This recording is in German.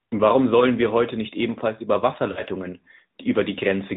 Warum sollen wir heute nicht ebenfalls über Wasserleitungen, die über die Grenze